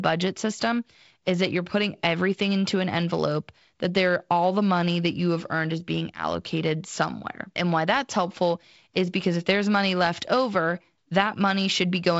budget system is that you're putting everything into an envelope that they're all the money that you have earned is being allocated somewhere. And why that's helpful is because if there's money left over, that money should be going